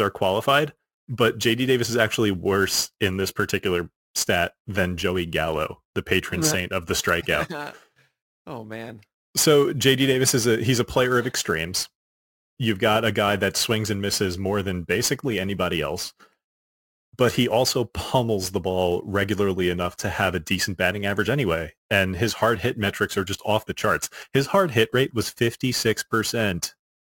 are qualified, but JD Davis is actually worse in this particular stat than Joey Gallo, the patron saint of the strikeout. oh man. So JD Davis is a he's a player of extremes. You've got a guy that swings and misses more than basically anybody else but he also pummels the ball regularly enough to have a decent batting average anyway. And his hard hit metrics are just off the charts. His hard hit rate was 56%.